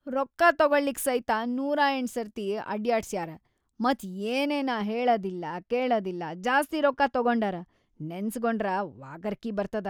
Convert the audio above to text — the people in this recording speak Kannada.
ರೊಕ್ಕಾ ತೊಗೊಳಿಕ್‌ ಸೈತ ನೂರಾಯಂಟ್‌ ಸರ್ತಿ ಅಡ್ಯಾಡಸ್ಯಾರ, ಮತ್‌ ಏನೇನ ಹೇಳದಿಲ್ಲಾ ಕೇಳದಿಲ್ಲಾ ಜಾಸ್ತಿ ರೊಕ್ಕಾ ತೊಗೊಂಡಾರ, ನೆನಸ್ಗೊಂಡ್ರ ವಾಕರಕಿ ಬರ್ತದ.